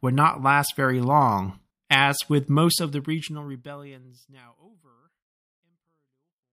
would not last very long, as with most of the regional rebellions now over, Emperor Liu